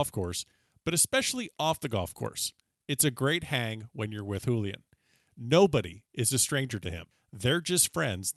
course, but especially off the golf course. It's a great hang when you're with Julian. Nobody is a stranger to him. They're just friends